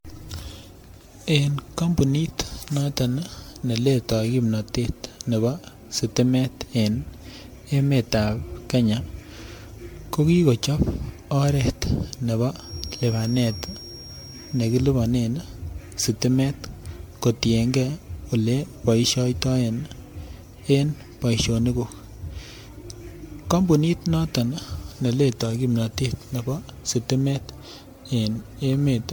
En kampunit noton neletoi kimnatet nebo sitimet en emet ab Kenya ko ki kokichob oret nebo lipanet ne kiliponenen sitimet kotienge Ole boisiotoen en boisionikguk kampunit Noton neletoi kimnatet nebo sitimet en emet